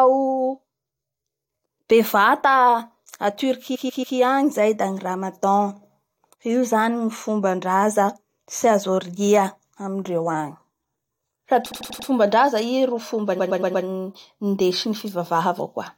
amapanao bavata a Turki agny zay da ny ramadant io zany ny fomba ndraza tsy azo aria amindreo agny, sady fombandraza i ro fomba nindesin'ny fivavavaha avao koa.